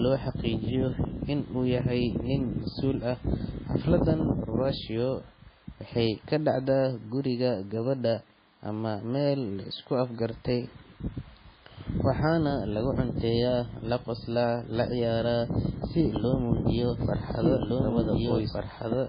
loo xaqiijiyo inuu yahay nin masuul ah. Xafladan ruracio waxay ka dhacdaa guriga gabadha ama meel la isku afgartay, waxaana lagu cunteeyaa, la qoslaa, lana ciyaaraa si loo muujiyo farxadda labada qoys.